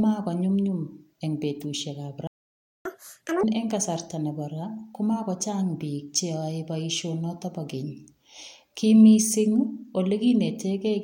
mako nyumnyum eng betusiekab ra, amun eng kasarta nebo ra komako chang piik che yoe boisionoto bo keny, ki mising olekinetekei